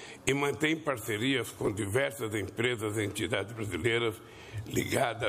e mantém parcerias com diversas empresas e entidades brasileiras ligadas